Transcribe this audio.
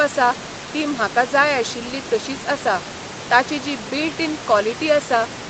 आसा ती म्हाका जाय आशिल्ली तशीच आसा, ताची जी बिल्ट इन कॉलिटी आसा